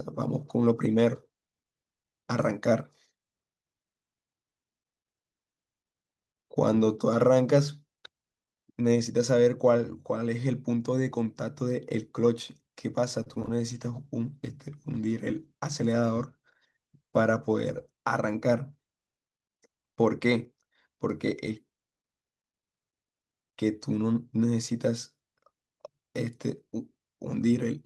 Vamos con lo primero, arrancar. Cuando tú arrancas, necesitas saber cuál, cuál es el punto de contacto del clutch. ¿Qué pasa? Tú no necesitas un, este, hundir el acelerador para poder arrancar. ¿Por qué? Porque es que tú no necesitas este, hu- hundir el